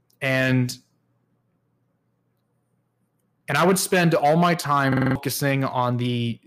And and I would spend all my time focusing on the